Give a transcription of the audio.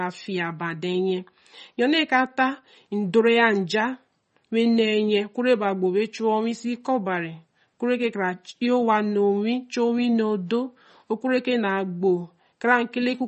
ka fia ba dɛ nnyɛ yɔni kata. mdorɛa nja wenɛɛ nnyɛ oku rɛ baa gbo be chuɛ onwi. chu onwi nɛɛ odo. oku rɛnaa gbo kara nkelo